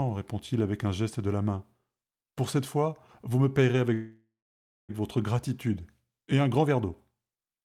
répond-il avec un geste de la main. Pour cette fois, vous me payerez avec votre gratitude et un grand verre d'eau.